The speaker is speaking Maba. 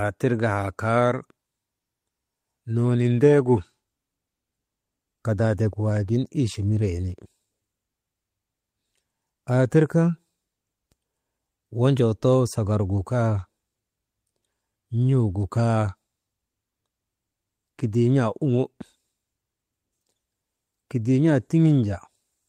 aa tirka haa kar noonin deegu kadaadek waagin ichimiree ni, aa tirka wonjoo too sagargu kaa n̰uugu kaa kidiin̰aa uŋo kidiin̰aa tiŋin jaa